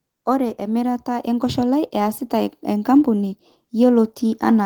Ore emirata enkosholai easita Enkampuni yioloti ana